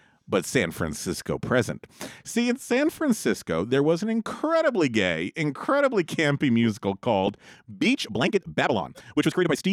but San Francisco present. See, in San Francisco, there was an incredibly gay, incredibly campy musical called Beach Blanket Babylon, which was created by Steve